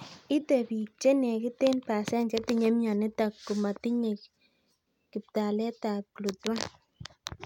Ite pik che negit 10% chetinye mionitok ko matinye kiptalet ab GLUT1